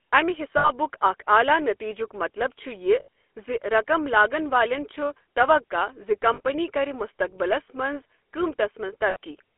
امہ حسابک اکھ اعلی نتیجُک مطلب چھ یہ زِ رقم لاگن والٮ۪ن چھ توقع ز کمپنی کر مستقبلس منٛز قۭمتس منٛز ترقی۔